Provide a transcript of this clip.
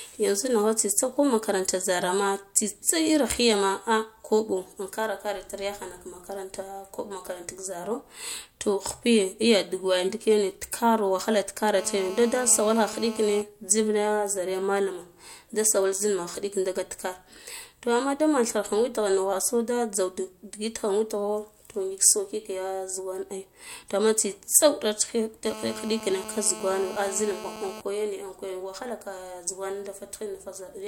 Yanzu nigho tsitsa makaranto zarame tsitsa wi khiyama ah kono in kara kara itar yahana makaranta kwab makaranta zero toh khibiye iya duk wayana ndikene tik karo wahele to karo de sawalkha khiɗikina bidig da zarya malama da sawal zil nugha khiɗikin da get karo to amma da manlche thir witgho nnugwis da jzakdu adigit ka witgho to ngik soki ke ya zugwan ai to amma tsitsa wudats kin naka zugwano ah zil mugho in koyane in koaya wahala ngide za zugwa tighina ta wasa wasa